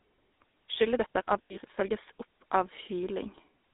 Skyllebøtter av yr følges opp av hyling.